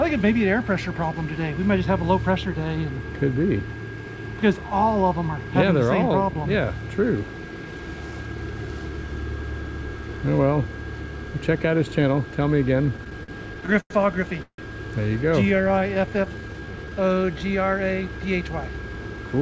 I think it may be an air pressure problem today. We might just have a low pressure day. Could be. Because all of them are having yeah, the same all, problem. Yeah, true. Oh well, check out his channel. Tell me again. Griffography. There you go. G R I F F O G R A P H Y.